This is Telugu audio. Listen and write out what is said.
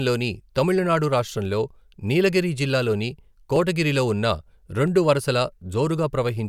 దేశంలోని తమిళనాడు రాష్ట్రంలో, నీలగిరి జిల్లా లోని కోటగిరిలో ఉన్న రెండు వరసల జోరుగా ప్రహవించే